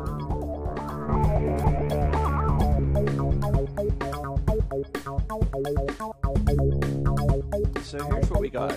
so here's what we got.